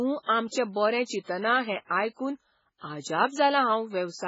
तूं आमचें बरें चिंतना हें आयकून अजाप जालां हांव वेवसायीक